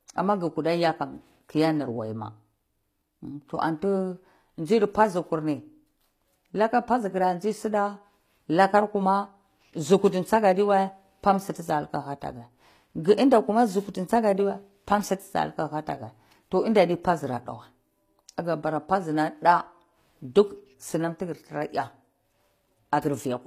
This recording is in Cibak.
amma kuta ya, zir kuta nir wavma to antu tsi basi kurni laka baso kra tsi sida laka kuma zuhudu tsakra diwa bam simam tida ha ahileka to inta adi basira dawa kakara basi namda sinam tukur a kakur fiyaka